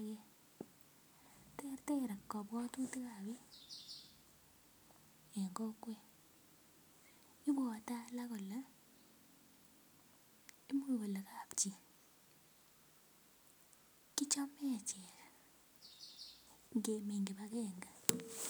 kerkei ter ter kobwotutik ap biik eng kokwet ibwotei alak kole imuch kole kap chii kichome achek ngemeny kibakenge